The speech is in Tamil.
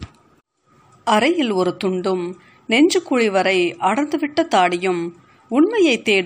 அறையில் ஒரு துண்டும் நெஞ்சுக்குழி வரை அடர்ந்துவிட்ட தாடியும் உண்மையை தேடும்